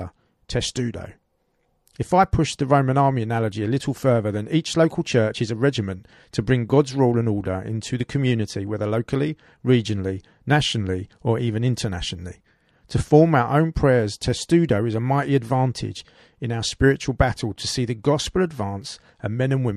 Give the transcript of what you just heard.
Testudo. If I push the Roman army analogy a little further, then each local church is a regiment to bring God's rule and order into the community, whether locally, regionally, nationally, or even internationally. To form our own prayers testudo is a mighty advantage in our spiritual battle to see the gospel advance and men and